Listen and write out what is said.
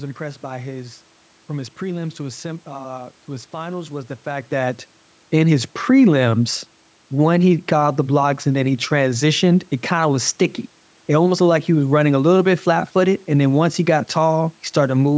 impressed by his from his prelims to his sim, uh, to his finals was the fact that in his prelims, when he got the blocks and then he transitioned, it kind of was sticky. It almost looked like he was running a little bit flat footed. And then once he got tall, he started